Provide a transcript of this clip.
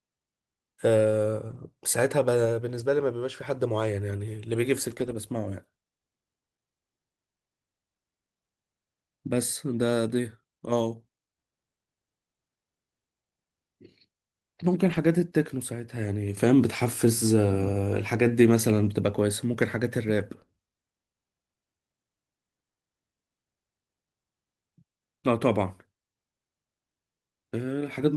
آه ساعتها ب... بالنسبة لي ما بيبقاش في حد معين يعني اللي بيجي في سكتي بسمعه يعني بس ده دي اه ممكن حاجات التكنو ساعتها يعني فاهم بتحفز آه، الحاجات دي مثلا بتبقى كويسة ممكن حاجات الراب اه طبعا آه، حاجات